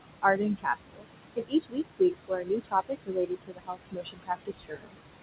Arden Castle, and each week we explore a new topic related to the Health Promotion Practice Journal.